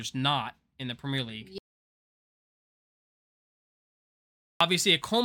there's not in the Premier League. Yes. obviously, it